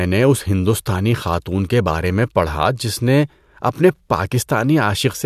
نے اس ہندوستانی خاتون کے بارے میں پڑھا جس نے اپنے پاکستانی عاشق سے